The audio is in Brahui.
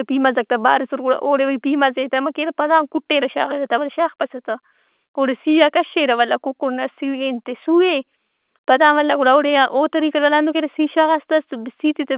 اوڑےپیمازاک تہ بارِسُر گُڑااوڑے پیمازئے تہ امہ کیرہ پدان کُٹیرہ شاغِرہ تا وری شاغپسہ تا۔ اوڑے سی آن کشّیرہ ولدا کُکڑ نا سیو ئے سُو ئےپدان ولدا گڑا اوڑےاوطریقہ ولدا ہندن کیرہ سی شاغاس تہ سیِت ئے تہ